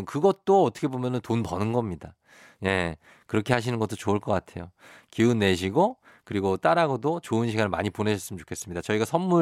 그것도 어떻게 보면은 돈 버는 겁니다. 예, 그렇게 하시는 것도 좋을 것 같아요. 기운 내시고 그리고 딸하고도 좋은 시간을 많이 보내셨으면 좋겠습니다. 저희가 선물